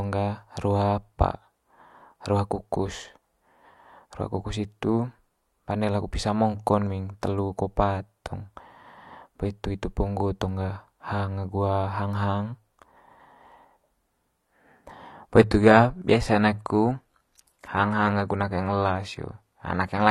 gah ruha apa ruha kukus. Ruha kukus hitu pande laku pisa mongko'n muing telu ko pat tong poli hitu hitu po nggo tong gah, hang agu hang hang. Poli itu ga biasa'n aku hang hang agu nakeng ela sio, hang nakeng ela